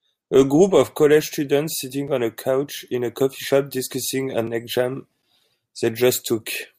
A group of college students sitting on a couch in a coffee shop discussing an exam they just took